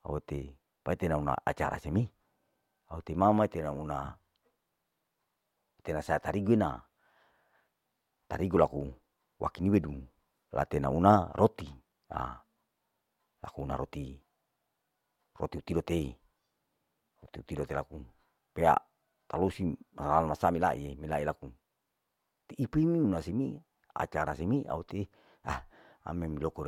au ete pete nama acara seme, au ete mama ete na una ete rasa tarigu ena tarigu laku wakini wedu, la tena una roti, aku una roti, roti utire tei, roti utira tera pea tarusi hal masa lae, milae laku roti ipiu una seme acara seme au te ami loko